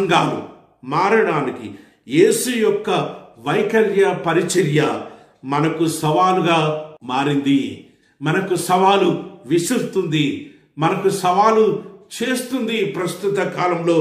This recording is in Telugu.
సంఘాలు మారడానికి యేసు యొక్క వైకల్య పరిచర్య మనకు సవాలుగా మారింది మనకు సవాలు విసురుతుంది మనకు సవాలు చేస్తుంది ప్రస్తుత కాలంలో